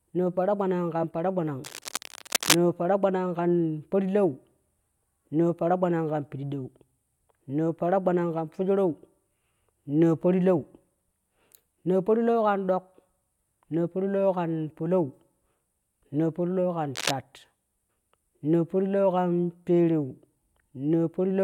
noo paragbanang kan paragbanang, noo paragbanang kan parilau, noo paragbanang kan pididau, noo paragba. nang kan fejereu, noo parilau, noo parilau kan dok, noo parilau kan palau, noo parilau kan tat, noo parilau kan pere noo parilau